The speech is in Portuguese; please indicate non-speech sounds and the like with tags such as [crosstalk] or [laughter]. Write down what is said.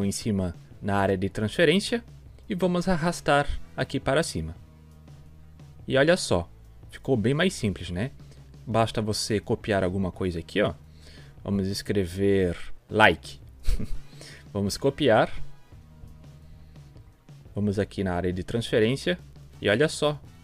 em cima na área de transferência e vamos arrastar aqui para cima. E olha só, ficou bem mais simples, né? basta você copiar alguma coisa aqui, ó. Vamos escrever like. [laughs] Vamos copiar. Vamos aqui na área de transferência e olha só,